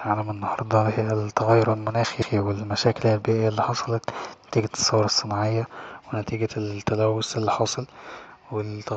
العالم النهاردة هو التلوث المناخي والمشاكل البيئية اللي حصلت نتيجة الثورة الصناعية ونتيجة التلوث اللي حاصل والتغير